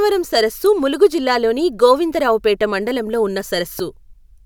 సరస్సు ములుగు జిల్లాలోని గోవిందరావుపేట మండలంలో ఉన్న సరస్సు.